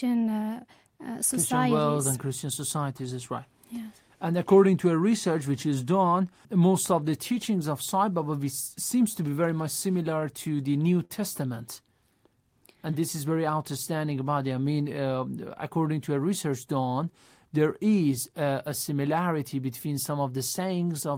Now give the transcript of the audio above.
Christian societies. Uh, Christian world and Christian societies is right. Yes. And according to a research which is done, most of the teachings of Sai Baba seems to be very much similar to the New Testament. And this is very outstanding about it. I mean, uh, according to a research done, there is a, similarity between some of the sayings of